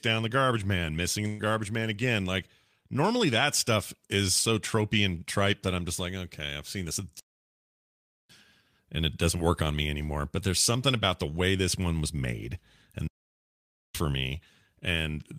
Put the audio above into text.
down the garbage man missing the garbage man again like normally that stuff is so tropey and tripe that i'm just like okay i've seen this a th- and it doesn't work on me anymore but there's something about the way this one was made and for me and the